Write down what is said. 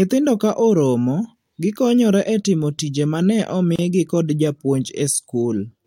Nyithindo ka oromo, gikonyore e timo tije mane omigi kod japuonj e skul.